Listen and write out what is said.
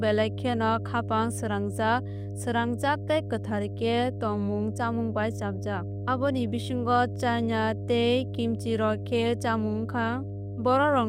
belai kheno khápang srangjak swrangjak tei kwthar khe tongmung chamung bai chapjak. Aboni bisingo chana tei kimchi rok khe chamung wngkha. Borokrokni